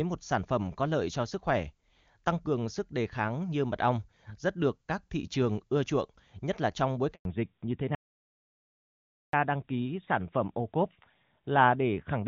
một sản phẩm có lợi cho sức khỏe, tăng cường sức đề kháng như mật ong rất được các thị trường ưa chuộng, nhất là trong bối cảnh dịch như thế này. gia đăng ký sản phẩm ô cốp là để khẳng